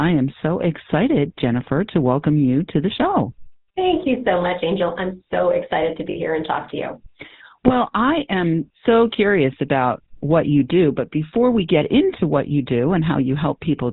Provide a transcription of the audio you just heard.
I am so excited, Jennifer, to welcome you to the show. Thank you so much, Anjel. I'm so excited to be here and talk to you. Well, I am so curious about what you do. But before we get into what you do and how you help people